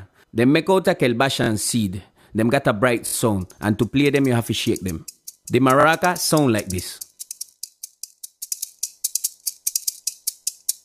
They make out a Kelbashan seed. Them got a bright sound, and to play them, you have to shake them. The maraca sound like this.